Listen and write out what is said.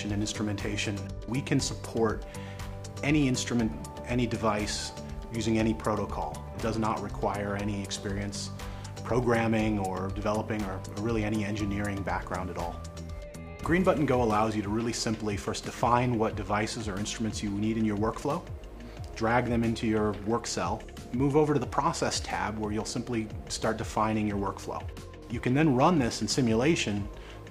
and instrumentation. We can support any instrument, any device using any protocol. It does not require any experience programming or developing or really any engineering background at all. Green Button Go allows you to really simply first define what devices or instruments you need in your workflow, drag them into your work cell, move over to the process tab where you'll simply start defining your workflow. You can then run this in simulation